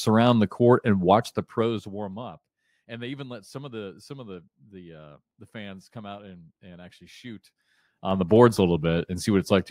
surround the court and watch the pros warm up, and they even let some of the some of the the uh, the fans come out and and actually shoot on the boards a little bit and see what it's like to